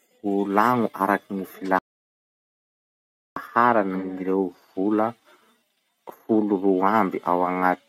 Volagno araky gny filaharany ireo vola folo roa amby ao agnaty